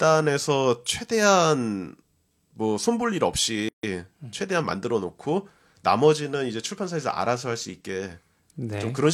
앞단에서 최대한 뭐 손볼 일 없이 음. 최대한 만들어 놓고 나머지는 이제 출판사에서 알아서 할 수 있게 네. 좀 그런